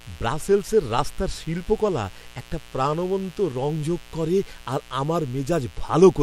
ব্রাসেলসের রাস্তার শিল্পকলা একটা প্রাণবন্ত রঙ যোগ করে আর আমার মেজাজ ভাল